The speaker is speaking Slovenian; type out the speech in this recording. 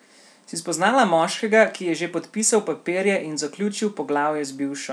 Si spoznala moškega, ki je že podpisal papirje in zaključil poglavje z bivšo?